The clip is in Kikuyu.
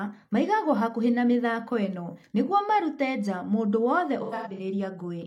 maigagũo hakuhĩ na mĩthako ĩno nĩguo marute njaa mũndũ wothe ũrambĩrĩria ngũĩ.